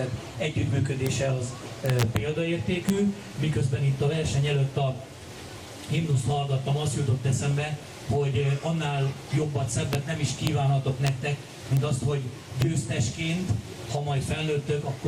együttműködése az példaértékű, miközben itt a verseny előtt a himnuszt hallgattam, azt jutott eszembe, hogy annál jobbat, szebbet nem is kívánhatok nektek, mint azt, hogy győztesként, ha majd felnőttök, akkor